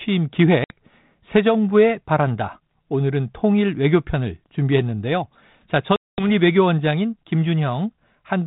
취임 기획 새 정부에 바란다. 오늘은 통일 외교편을 준비했는데요. 자, 전 국립외교원장인 김준형